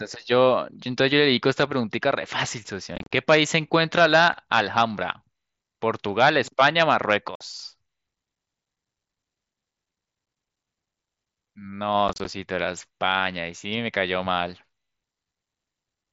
Entonces yo, yo- entonces yo le dedico esta preguntita re fácil, socio. ¿En qué país se encuentra la Alhambra? Portugal, España, Marruecos. No, socito, era España y sí me cayó mal.